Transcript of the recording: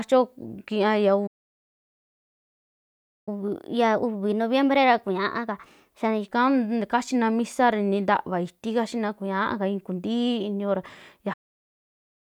kachio, kiia ya uvi- ya uvi noviembre ra kuñaaka xiaa ika kuu ya ika kua kachina misa ra nintava itii kachina kuñaaka i'i kuuntii inio ra